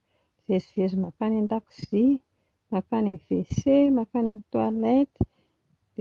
mivezivezy mankany an-dakozia, manakany amin'ny wc, mankany amin'ny toilette, dia